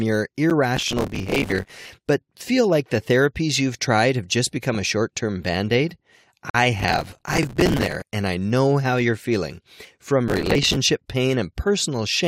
your irrational behavior, but feel like the therapies you've tried have just become a short term band aid? I have. I've been there and I know how you're feeling. From relationship pain and personal